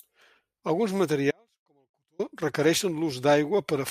Alguns materials requereixen l'ús d'aigua per